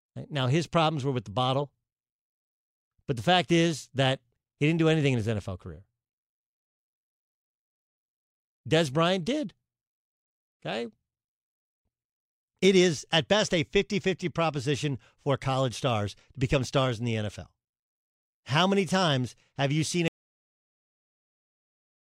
Now, his problems were with the bottle. But the fact is that he didn't do anything in his NFL career. Dez Bryant did. Okay. It is at best a 50 50 proposition for college stars to become stars in the NFL. How many times have you seen a receiver